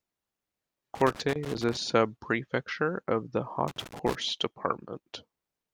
Corte is a subprefecture of the Haute-Corse department.